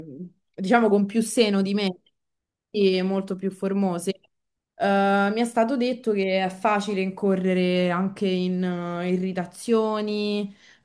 diciamo con più seno di me e molto più formose. Eh, mi è stato detto che è facile incorrere anche in eh, irritazioni,